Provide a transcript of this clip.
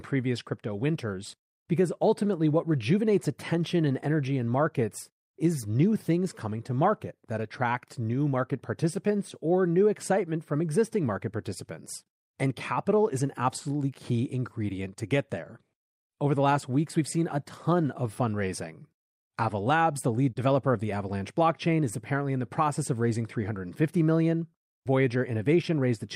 previous crypto winters, because ultimately what rejuvenates attention and energy in markets is new things coming to market that attract new market participants or new excitement from existing market participants. And capital is an absolutely key ingredient to get there. Over the last weeks, we've seen a ton of fundraising. Ava Labs, the lead developer of the Avalanche blockchain, is apparently in the process of raising 350 million. Voyager Innovation raised a